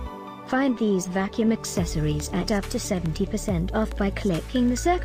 Find these vacuum accessories at up to 70% off by clicking the circle